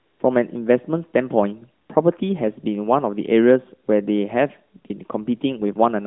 from an investment standpoint property has been one of the areas where they have been competing with one